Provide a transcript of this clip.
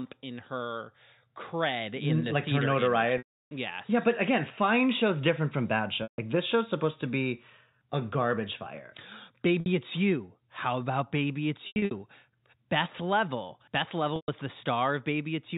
in her cred in the like theater her notoriety. Yes. Yeah, but again, fine show's different from bad show. Like this show's supposed to be a garbage fire. Baby, it's you. How about Baby, it's you? Beth Leavel. Beth Leavel was the star of Baby It's